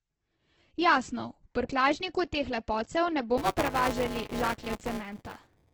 Jasno, v prtljažniku teh lepotcev ne bomo prevažali žakljev cementa.